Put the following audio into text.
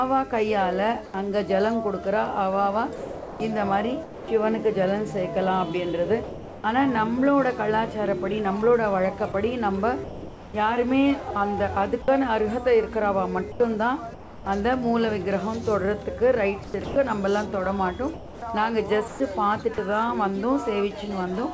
கையால் அங்கே ஜலம் கொடுக்குறா அவாவா இந்த மாதிரி சிவனுக்கு ஜலம் சேர்க்கலாம் அப்படின்றது ஆனால் நம்மளோட கலாச்சாரப்படி நம்மளோட வழக்கப்படி நம்ம யாருமே அந்த அதுக்கான அருகத்தை இருக்கிறவா மட்டும்தான் அந்த மூல விக்கிரகம் தொடுறதுக்கு ரைட்ஸ் இருக்குது நம்மலாம் தொடமாட்டோம் நாங்கள் ஜஸ்ட்டு பார்த்துட்டு தான் வந்தோம் சேவிச்சுன்னு வந்தோம்